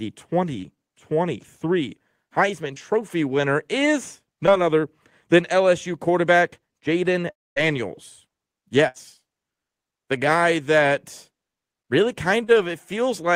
the 2023 Heisman Trophy winner is none other than LSU quarterback Jayden Daniels. Yes, the guy that really kind of, it feels